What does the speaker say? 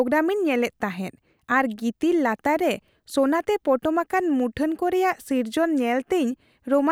ᱯᱨᱳᱜᱨᱟᱢᱤᱧ ᱧᱮᱞᱮᱫ ᱛᱟᱦᱮᱸᱫ ᱟᱨ ᱜᱤᱛᱤᱞ ᱞᱟᱛᱟᱨ ᱨᱮ ᱥᱳᱱᱟᱛᱮ ᱯᱚᱴᱚᱢ ᱟᱠᱟᱱ ᱢᱩᱴᱷᱟᱹᱱ ᱠᱚ ᱨᱮᱭᱟᱜ ᱥᱤᱨᱡᱚᱱ ᱧᱮᱞᱛᱮᱧ